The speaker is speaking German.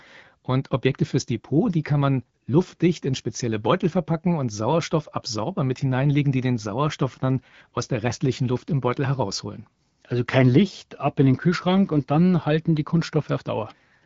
Und Objekte fürs Depot, die kann man luftdicht in spezielle Beutel verpacken und Sauerstoffabsorber mit hineinlegen, die den Sauerstoff dann aus der restlichen Luft im Beutel herausholen. Also kein Licht, ab in den Kühlschrank und dann halten die Kunststoffe auf Dauer.